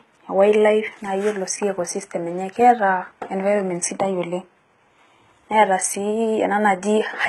wildlife ketaa environment sidai oleng netaa sii